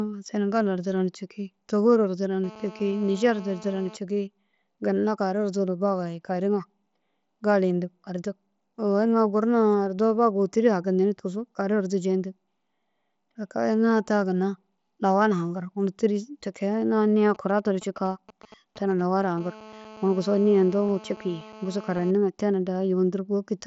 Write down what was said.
Senegalu irdira na ciki Tôgo ru irdira na ciki Niger du irdira na cikii ginna karu urdure « bag ai karuŋa gali » yintig irdig. Owonni iŋa guru na irdoo baguũ ôturu hakintini tussu karu irdu jeyintig. Ta kaa iŋaa ta ginna lawa na haŋkir unnu tûruzi ti kee iŋa niya kura duro cikaa ta na lawa ru hakir. Agu busau nii huntuũ duro cikuu bussu karandiŋa te na daha yênirig wôki